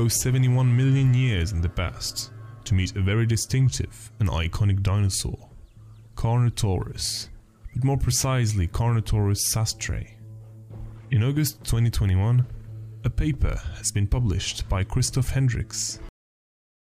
71 million years in the past to meet a very distinctive and iconic dinosaur, Carnotaurus, but more precisely Carnotaurus sastrei. In August 2021, a paper has been published by Christophe Hendrickx Bell